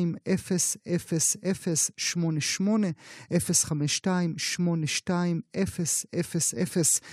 052